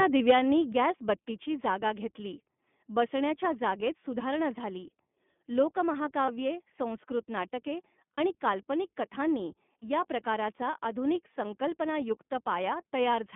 दिव्यांनी गॅसबत्तीची जागा घेतली, बसण्याच्या जागेत सुधारणा झाली, लोकमहाकाव्ये, संस्कृत नाटके आणि काल्पनिक कथांनी या प्रकाराचा आधुनिक संकल्पनायुक्त पाया तयार